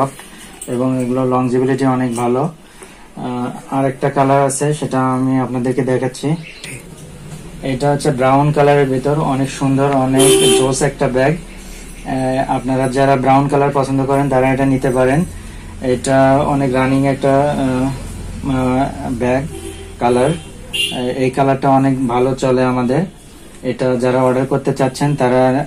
soft এবং এগুলো longevity অনেক ভালো আর একটা কালার আছে সেটা আমি আপনাদেরকে দেখাচ্ছি এটা হচ্ছে ব্রাউন কালারের ভিতর অনেক সুন্দর অনেক জোস একটা ব্যাগ আপনারা যারা ব্রাউন কালার পছন্দ করেন তারা এটা নিতে পারেন এটা অনেক রানিং একটা ব্যাগ কালার এই কালারটা অনেক ভালো চলে আমাদের এটা যারা অর্ডার করতে চাচ্ছেন তারা